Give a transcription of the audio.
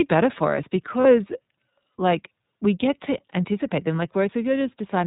better for us because like we get to anticipate them. Like, whereas if you're just deciding